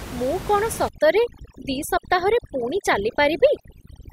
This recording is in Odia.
ମୁଁ କ'ଣ ସତରେ ଦି' ସପ୍ତାହରେ ପୁଣି ଚାଲିପାରିବି!